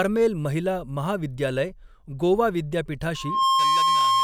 Carmel महिला महाविद्यालय गोवा विद्यापीठाशी संलग्न आहे.